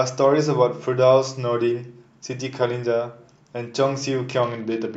stories about Firdaus Nordin Siti Khalijah and Cheong Siew Keong in the